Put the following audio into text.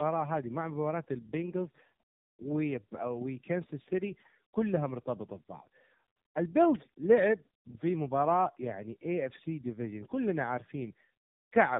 هذه مع مباراة البنجلز وكانساس سيتي كلها مرتبطة في بعض. البيلز لعب في مباراة يعني اي اف سي ديفيجن كلنا عارفين كعب